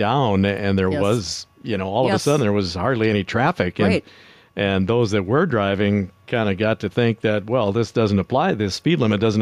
down and there yes. was, you know, all yes. of a sudden there was hardly any traffic. And, right. and those that were driving kind of got to think that, well, this doesn't apply. This speed limit doesn't